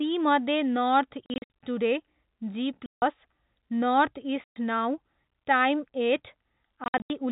तीमध्ये North East Today, G Plus, Northeast Now नाऊ, Time Eight, आदि